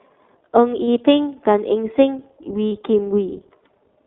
Eng Yee Peng Gan Eng Seng Wee Kim Wee